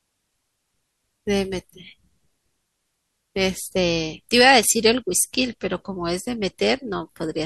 De meter. Este, te iba a decir el whisky, pero como es de meter, no podría